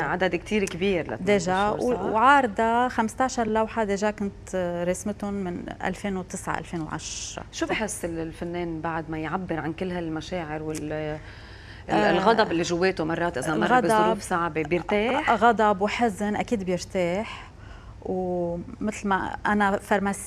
عدد كتير كبير ديجا وعارضة 15 لوحة ديجا كنت آه، رسمتهم من 2009 2010 شو بحس الفنان بعد ما يعبر عن كل هالمشاعر وال الغضب اللي جواته مرات اذا مر بظروف صعبه بيرتاح غضب وحزن اكيد بيرتاح ومثل ما انا فارماسيان